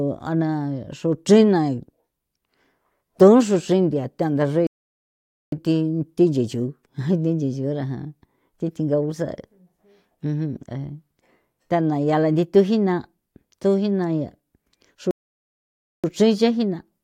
ana xuchrina thunxruxe nthia thantha xethi thinchi chu thinchi chu ra jan thithinga gusa' thanthaya la nithujina thujinaya suchri chajina